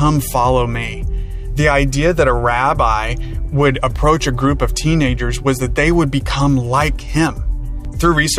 Come follow me. The idea that a rabbi would approach a group of teenagers was that they would become like him. Through research,